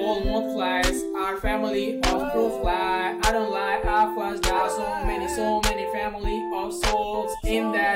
all mood flies, our family of proof fly, I don't lie, I flash die, so many, so many family of souls, in that